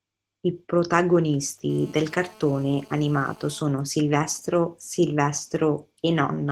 I protagonisti del cartone animato sono Silvestro, Silvestro e Nonna.